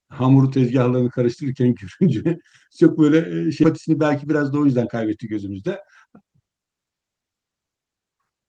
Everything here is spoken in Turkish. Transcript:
hamuru tezgahlarını karıştırırken görünce çok böyle e, şey sempatisini belki biraz da o yüzden kaybetti gözümüzde.